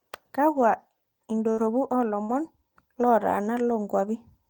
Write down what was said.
kakwa idorrupu oo ilomon lotaana loo inkuapi